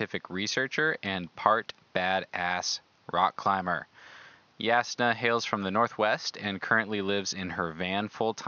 researcher, and part badass rock climber. Yasna hails from the Northwest and currently lives in her van full